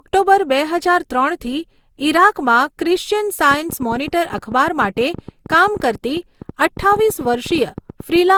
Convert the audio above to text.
October બે હજાર ત્રણથી ઇરાકમાં ક્રિશ્ચિયન સાયન્સ મોનિટર અખબાર માટે કામ કરતી અઠ્ઠાવીસ વર્ષીય ફ્રીલાન્સ